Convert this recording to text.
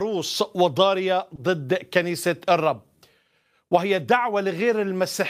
ضروس وضارية ضد كنيسة الرب وهي دعوة لغير